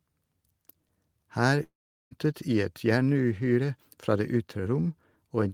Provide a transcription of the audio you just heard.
Her utmyntet i et jernuhyre fra det ytre rom og en